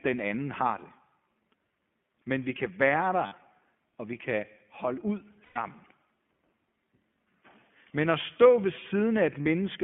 den anden har det. Men vi kan være der, og vi kan holde ud sammen. Men at stå ved siden af et menneske,